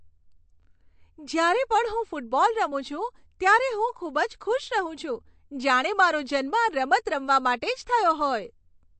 જ્યારે પણ હું ફૂટબોલ રમું છું, ત્યારે હું ખૂબ જ ખુશ રહું છું. જાણે મારો જન્મ આ રમત રમવા માટે જ થયો હોય.